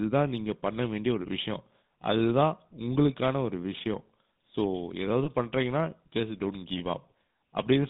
அதுதான் நீங்கள் பண்ண வேண்டிய ஒரு விஷயம் அதுதான் உங்களுக்கான ஒரு விஷயம் ஸோ ஏதாவது பண்ணுறீங்கன்னா ஜஸ்ட் டோன்ட் கிவ் அப் அப்படின்னு